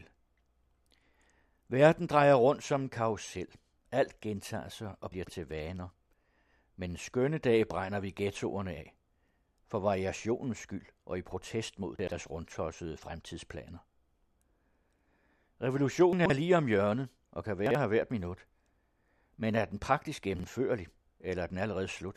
Verden drejer rundt som en karusel. Alt gentager sig og bliver til vaner men skønne dag brænder vi ghettoerne af, for variationens skyld og i protest mod deres rundtossede fremtidsplaner. Revolutionen er lige om hjørnet og kan være her hvert minut, men er den praktisk gennemførlig, eller er den allerede slut?